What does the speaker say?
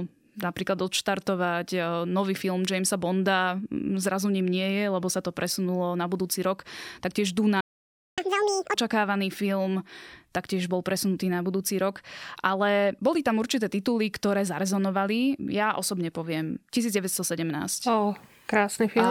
napríklad odštartovať e, nový film Jamesa Bonda, zrazu ním nie je, lebo sa to presunulo na budúci rok. Taktiež Duna, veľmi očakávaný film, taktiež bol presunutý na budúci rok. Ale boli tam určité tituly, ktoré zarezonovali. Ja osobne poviem 1917. Oh. Krásny film.